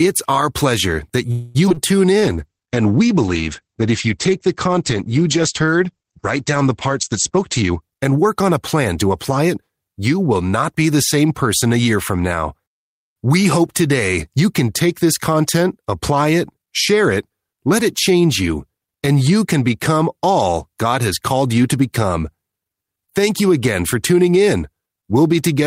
It's our pleasure that you would tune in, and we believe that if you take the content you just heard, write down the parts that spoke to you, and work on a plan to apply it, you will not be the same person a year from now. We hope today you can take this content, apply it, share it, let it change you, and you can become all God has called you to become. Thank you again for tuning in. We'll be together